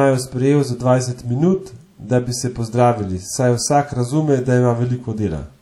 naju sprejel za dvajset minut, da bi se pozdravili, saj vsak razume, da ima veliko dela.